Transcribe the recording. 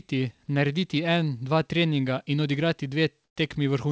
priti, narediti en, dva treninga in odigrati dve tekmi